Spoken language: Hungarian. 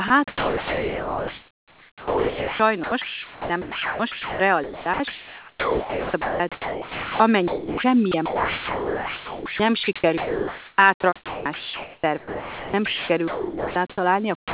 hátulütője az, hogy sajnos, vagy nem sajnos, ez a realitás, hogy a jogszabály lehetővé teszi, hogy amennyiben semmilyen más megoldás nincs, nem sikerül átrakni másik szervezethez, nem sikerül új gazdát találni, akkor